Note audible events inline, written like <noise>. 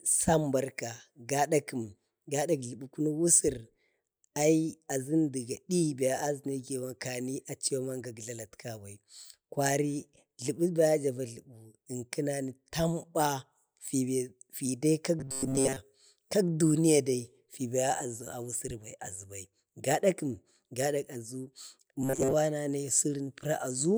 sambarka, gada kəm, gadak jləbək kunu usur əmdi gadi bai aʒənma achi yau mangək jlalakanai. kwari jlubəgaja vajlubu ənkənani tamba, filai, fidai kak duniya, kak duniya dai, fi ba a <hesitation> aʒu a usur bai. gada kəm, gada aʒu ma'yawana nai səran pəra aʒu,